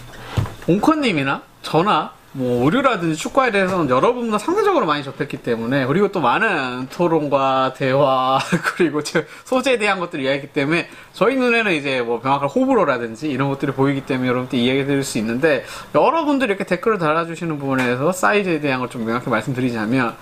봉커님이나 저나 뭐 의류라든지 축구에 대해서는 여러분보다 상대적으로 많이 접했기 때문에 그리고 또 많은 토론과 대화 그리고 소재에 대한 것들을 이야기했기 때문에 저희 눈에는 이제 뭐 명확한 호불호라든지 이런 것들이 보이기 때문에 여러분들 이야기 드릴 수 있는데 여러분들이 이렇게 댓글을 달아주시는 부분에서 사이즈에 대한 걸 좀 명확히 말씀드리자면